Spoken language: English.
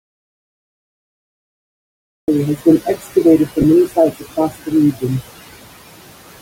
pottery has been excavated from many sites across the region.